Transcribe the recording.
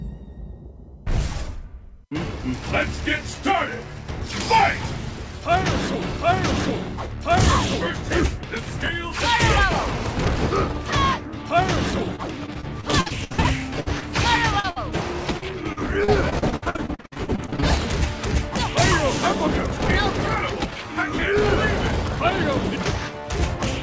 Let's get started. Fight! Pyrosoul! Pyrosoul! Pyrosoul! First hit, the scales... Fire level! Fire level!